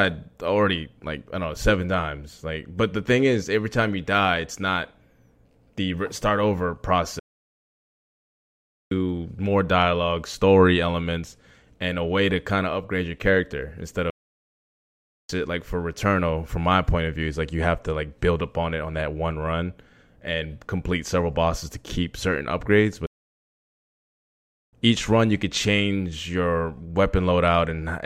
died already like I don't know seven times. Like but the thing is, every time you die, it's not the start over process. to more dialogue, story elements, and a way to kind of upgrade your character instead opposite. Like for Returnal, from my point of view, is like you have to like build up on it on that one run and complete several bosses to keep certain upgrades. But each run you could change your weapon loadout and